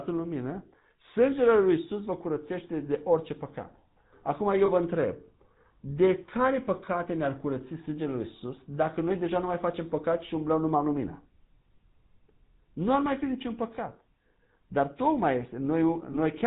în lumină, sângele lui Isus vă curățește de orice păcat. Acum eu vă întreb, de care păcate ne-ar curăți sângele lui Isus dacă noi deja nu mai facem păcat și umblăm numai în lumină? Nu ar mai fi niciun păcat. Dar tocmai este, noi, noi chiar